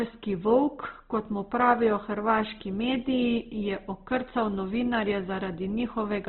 morski volk, kot mu pravijo hrvaški mediji, je okrcal novinarje zaradi njihovega